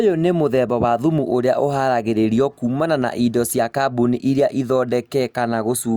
ũyũ nĩ mũthemba wa thumu ũrĩa ũharagĩrĩrio kuumana na indo cia kaboni iria ithondeke kana gũcungwo